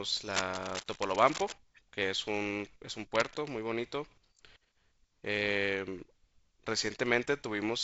la Topolobampo, que es un, es un puerto muy bonito Eh, recientemente tuvimos